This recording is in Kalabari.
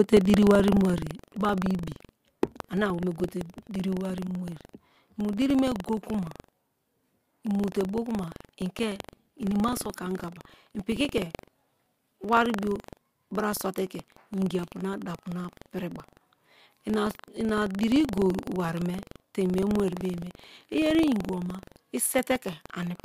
gote diri wari muake ba bio ibi ane awome gote diri wari mue̠ i̠ mu diri me go̠ ̠ kuma i̠ mute bo kuma i ke inimaso ke angaba i̠ piki ke wawibio braswate ke ingiapu na dapu na pi̠ri̠ba i̠ na diri go wari me te i mie mue buye me iyeri̠ ngibo ma i̠ se̠te̠ ke